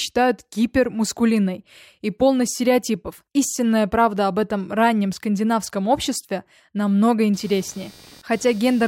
считают гипермускулиной и полной стереотипов. Истинная правда об этом раннем скандинавском обществе намного интереснее. Хотя гендерные